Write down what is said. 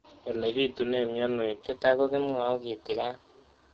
Ole pitune mionwek chutok ko kimwau kitig'�n